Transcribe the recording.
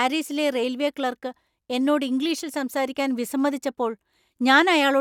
പാരീസിലെ railway clerk എന്നോട് ഇംഗ്ലീഷിൽ സംസാരിക്കാൻ വിസമ്മതിച്ചപ്പോൾ ഞാൻ അയാളോട്